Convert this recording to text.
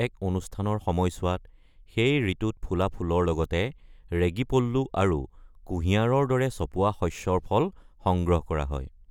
এক অনুষ্ঠানৰ সময়ছোৱাত, সেই ঋতুত ফুলা ফুলৰ লগতে ৰেগি পল্লু আৰু কুঁহিয়াৰৰ দৰে চপোৱা শস্যৰ ফল সংগ্ৰহ কৰা হয়।